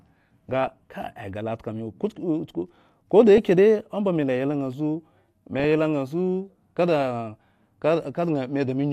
nga kai agah. lo tka me, ko “chuk- chuk koda yake. de omba mela. yla bha amzu, me. yla ŋha azu kada ka. Kadŋa kada me